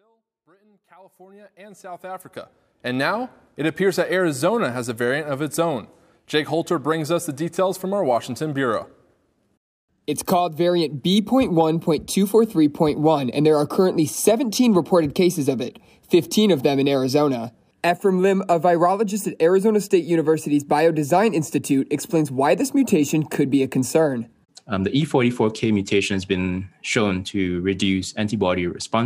Brazil, Britain, California, and South Africa. And now it appears that Arizona has a variant of its own. Jake Holter brings us the details from our Washington Bureau. It's called variant B.1.243.1, and there are currently 17 reported cases of it, 15 of them in Arizona. Efrem Lim, a virologist at Arizona State University's Biodesign Institute, explains why this mutation could be a concern. Um, the E484K mutation has been shown to reduce antibody